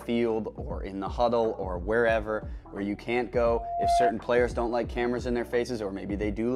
field or in the huddle or wherever, where you can't go if certain players don't like cameras in their faces, or maybe they do